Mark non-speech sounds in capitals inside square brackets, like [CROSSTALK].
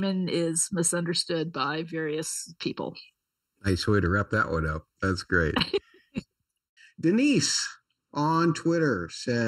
Daemon is misunderstood by various people. Nice way to wrap that one up. That's great. [LAUGHS] Denise on Twitter says